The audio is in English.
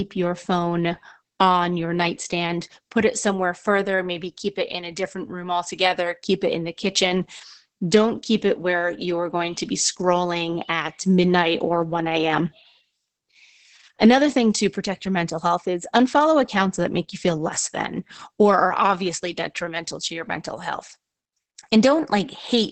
keep your phone on your nightstand. Put it somewhere further, maybe keep it in a different room altogether, keep it in the kitchen. Don't keep it where you're going to be scrolling at midnight or 1 a.m. Another thing to protect your mental health is unfollow accounts that make you feel less than or are obviously detrimental to your mental health. And don't like hate